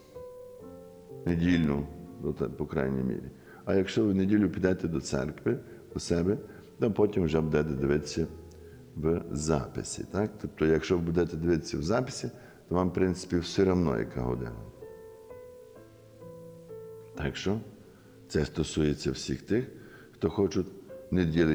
Недільну, по крайній мірі. А якщо ви в неділю підете до церкви, до себе, то потім вже будете дивитися в записі. Так? Тобто, якщо ви будете дивитися в записі, то вам, в принципі, все одно яка година. Так що це стосується всіх тих, хто хочуть неділеньку